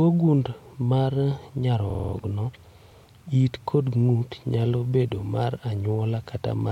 gund mar nyarogno, it kod ng'ut nyalo bedo mar anyuola kata